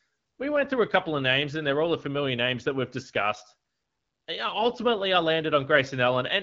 we went through a couple of names, and they're all the familiar names that we've discussed. Ultimately, I landed on Grayson Allen, and,